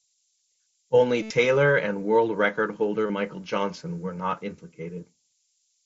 Only Taylor and world record holder Michael Johnson were not implicated.